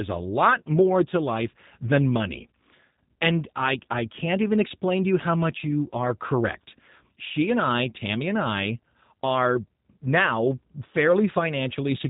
is a lot more to life than money. And I, I can't even explain to you how much you are correct. She and I, Tammy and I, are now fairly financially